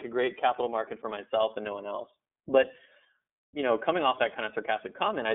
a great capital market for myself and no one else. But you know, coming off that kind of sarcastic comment, I